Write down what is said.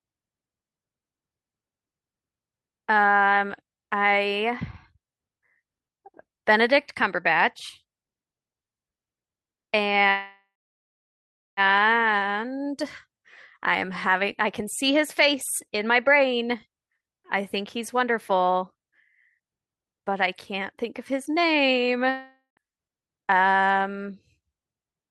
Um, I Benedict Cumberbatch and I am having, I can see his face in my brain. I think he's wonderful, but I can't think of his name. Um,